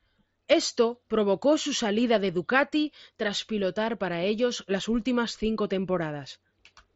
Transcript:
Esto provocó su salida de Ducati tras pilotar para ellos las últimas cinco temporadas.